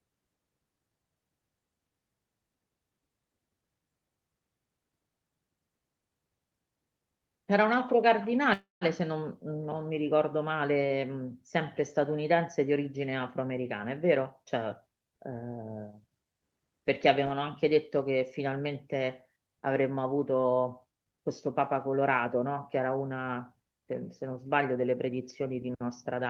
C'era un altro cardinale, se non, non mi ricordo male, mh, sempre statunitense di origine afroamericana, è vero? Cioè, eh, perché avevano anche detto che finalmente avremmo avuto questo Papa colorato, no? Che era una, se se non sbaglio, delle predizioni di Nostradamus.